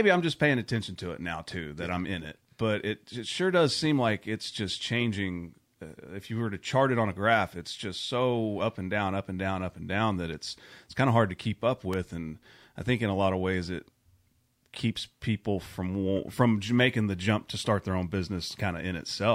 maybe I'm just paying attention to it now too that I'm in it. But it, it sure does seem like it's just changing. Uh, if you were to chart it on a graph, it's just so up and down, up and down, up and down that it's it's kind of hard to keep up with. And I think in a lot of ways it keeps people from from making the jump to start their own business kind of in itself.